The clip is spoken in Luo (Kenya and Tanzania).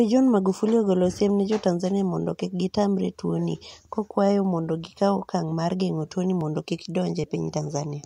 John Magufuli ogolo siem ne jo Tanzania mondo kik gitamre yie tuo ni, kokwayogi mondo gikaw okang' mar geng'o mondo kik odonj e piny Tanzania.